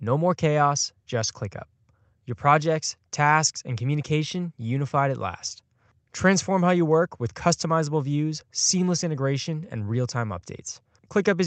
No more chaos, just ClickUp. Your projects, tasks, and communication unified at last. Transform how you work with customizable views, seamless integration, and real time updates. ClickUp is